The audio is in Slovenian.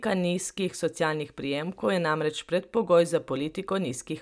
nizkih socialnih prejemkov je namreč predpogoj za politiko nizkih